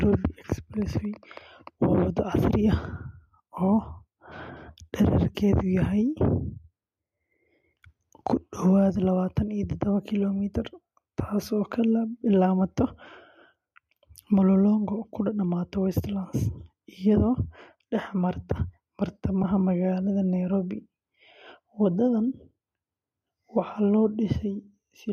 Nairobi Expressway waa waddo casri ah oo dhererkeedu yahay ku dhawaad lawatan iyo tadawo kiiloomitir, taasoo ka bilaabanta Mlolongo kuna dhammaata Westlands, iyadoo dhex martay bartamaha magaalada [csNairobi. Waddadan waxaa loo dhisay si